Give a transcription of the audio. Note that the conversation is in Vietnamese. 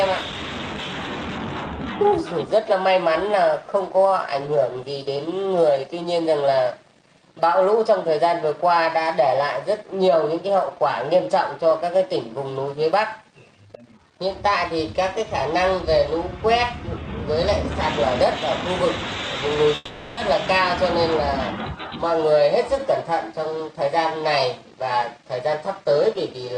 em ạ rất là may mắn là không có ảnh hưởng gì đến người tuy nhiên rằng là bão lũ trong thời gian vừa qua đã để lại rất nhiều những cái hậu quả nghiêm trọng cho các cái tỉnh vùng núi phía bắc hiện tại thì các cái khả năng về lũ quét với lại sạt lở đất ở khu vực vùng núi rất là cao cho nên là mọi người hết sức cẩn thận trong thời gian này và thời gian sắp tới vì, vì